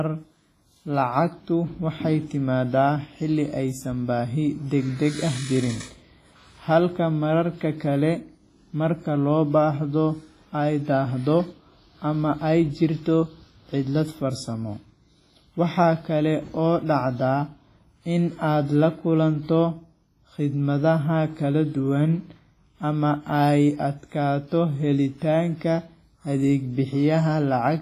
lacagtu waxay timaaddaa xilli aysan baahi degdeg ah jirin, halka mararka kale, marka loo baahdo, ay daahdo ama ay jirto cilad farsamo. Waxaa kale oo dhacda in aad la kulanto khidmadaha kala duwan, ama ay adkaato helitaanka adeeg bixiyaha